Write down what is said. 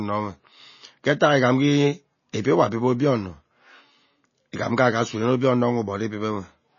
ano we ke mket ighani gee ibib we abib obio ono igham nge augaa asume nne obie onowe iboro ibib nnwe